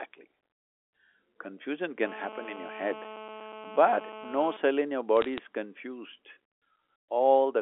exactly. Confusion can happen in your head, but no cell in your body is confused. All that